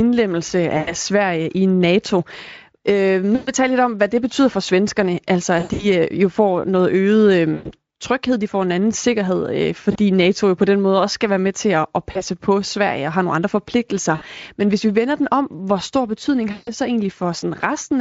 indlemmelse af Sverige i NATO. Øh, nu vi tale lidt om, hvad det betyder for svenskerne, altså at de øh, jo får noget øget øh, tryghed, de får en anden sikkerhed, øh, fordi NATO jo på den måde også skal være med til at, at passe på Sverige og har nogle andre forpligtelser. Men hvis vi vender den om, hvor stor betydning det så egentlig for sådan resten